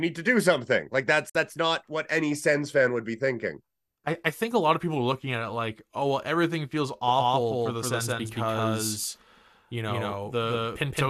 need to do something like that's that's not what any sens fan would be thinking I, I think a lot of people are looking at it like oh well everything feels awful for the sens because you know the pinto